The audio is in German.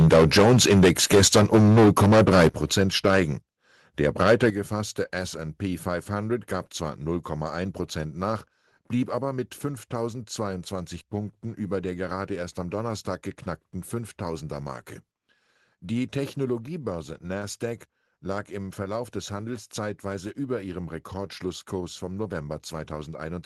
Dow Jones Index gestern um 0,3 Prozent steigen. Der breiter gefasste SP 500 gab zwar 0,1 Prozent nach, blieb aber mit 5022 Punkten über der gerade erst am Donnerstag geknackten 5000er Marke. Die Technologiebörse Nasdaq lag im Verlauf des Handels zeitweise über ihrem Rekordschlusskurs vom November 2021